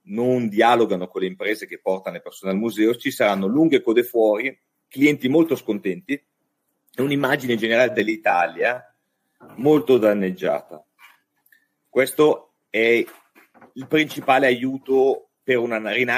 non dialogano con le imprese che portano le persone al museo, ci saranno lunghe code fuori, clienti molto scontenti e un'immagine generale dell'Italia molto danneggiata. Questo è il principale aiuto per una rinascita